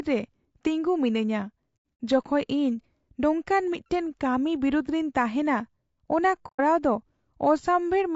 ᱨᱮ ᱛᱤᱸᱜᱩ ᱢᱤᱱᱟᱹᱧᱟ ᱡᱚᱠᱷᱚᱡ ᱤᱧ ᱱᱚᱝᱠᱟᱱ ᱢᱤᱫᱴᱟᱝ ᱠᱟᱹᱢᱤ ᱵᱤᱨᱩᱫᱷ ᱨᱮᱧ ᱛᱟᱦᱮᱱᱟ ᱚᱱᱟ ᱠᱚᱨᱟᱣ ᱫᱚ ᱚᱥᱟᱢᱵᱷᱮᱲ